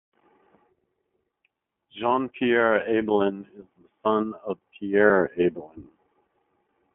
Jean-Pierre Abelin is the son of Pierre Abelin.